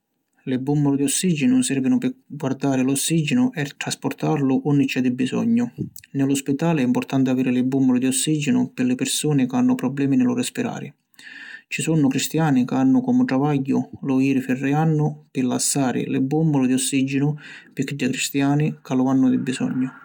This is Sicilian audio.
Li bummuli di ossigenu servinu pi guardari l’ossigenu e trasportarlu unni c’è di bisognu. Ni lu spitali è importanti aviri li bummuli di ossigeni pi li pirsuni ca hannu problemi ni lu rispirari. Ci sunnu cristiani ca hannu comu travagghiu lu jiri firriannu pi lassari li bummuli di ossigenu pi chiddi cristiani ca lu hannu di bisognu.